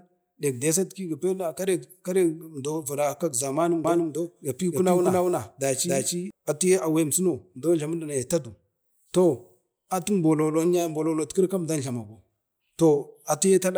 desat gi pona dek karek do virawon kak zamanin dau gapi kunau daci atuye awem suno umdau jlamuna duna yatadu. to atum bololon bololot kiri kam əmdau jlamago atu ye